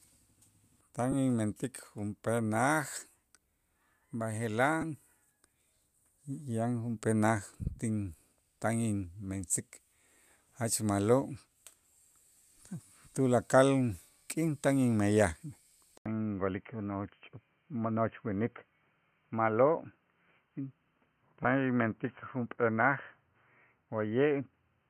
tan inmentik junpee naj, b'aje'laj yan junp'ee naj tin tan in mentzik jach ma'lo' tulakal k'in tan inmeyaj, tan inwa'lik nojoch ch'up mo- nojoch winik ma'lo' tan inmentik junp'ee naj wa'ye'